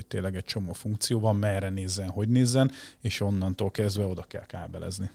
itt tényleg egy csomó funkció van, merre nézzen, hogy nézzen, és onnantól kezdve oda kell kábelezni.